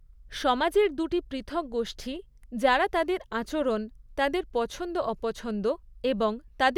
সমাজের দুটি পৃথক গোষ্ঠী, যারা তাদের আচরণ তাদের পছন্দ অপছন্দ এবং তাদের